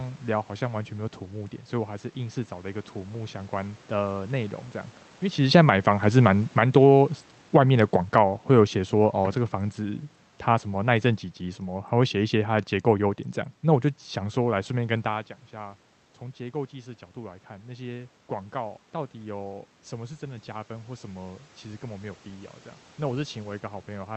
样聊好像完全没有土木点，所以我还是硬是找了一个土木相关的内容，这样。因为其实现在买房还是蛮蛮多外面的广告会有写说哦，这个房子它什么耐震几级，什么还会写一些它的结构优点这样。那我就想说，来顺便跟大家讲一下。从结构技师角度来看，那些广告到底有什么是真的加分，或什么其实根本没有必要这样。那我是请我一个好朋友，他就帮